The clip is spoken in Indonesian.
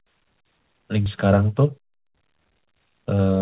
sekarang tuh eh,